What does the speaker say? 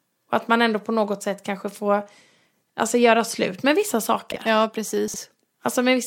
Och att man ändå på något sätt kanske får alltså, göra slut med vissa saker. Ja, precis. Alltså med vissa